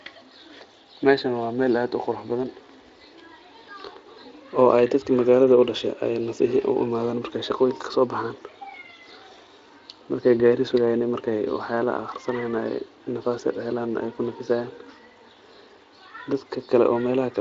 Meeshan waa meel aad u qurux badan oo ay dadka magaalada u dhashay ay nasasho u imaadaan marka ay shaqooyinka ka soo baxaan. Marka ay gaari sugayaan iyo marka ay waxyaalo akhrisanayaan ay nafas helaan, ay kunafisayaan. Dadka kale oo meelaha